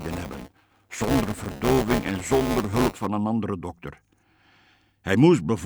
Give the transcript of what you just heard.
hebben zonder verdoving en zonder hulp van een andere dokter. Hij moest